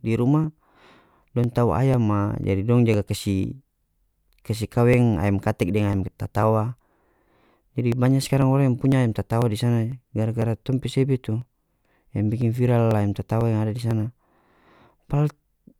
di rumah dong tau ayam ma jadi dong jaga kasi kasi kaweng ayam katek deng ayam tatawa jadi banya skarang orang yang punya ayam tatawa di sana gara-gara tong pe sebe tu yang bikin viral ayam tatawa yang ada di sana padahal